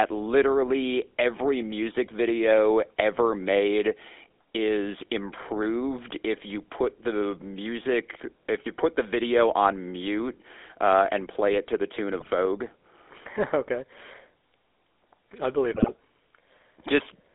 literally every music video ever made is improved if you put the music, if you put the video on mute uh, and play it to the tune of Vogue. okay, I believe that. Just